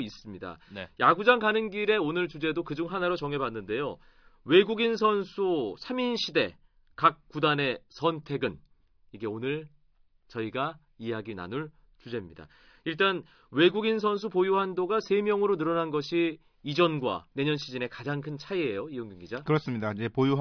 있습니다. 네. 야구장 가는 길에 오늘 주제도 그 중 하나로 정해봤는데요. 외국인 선수 3인 시대 각 구단의 선택은 이게 오늘 저희가 이야기 나눌 주제입니다. 일단 외국인 선수 보유 한도가 3명으로 늘어난 것이 이전과 내년 시즌의 가장 큰 차이예요, 이용균 기자. 그렇습니다. 이제 보유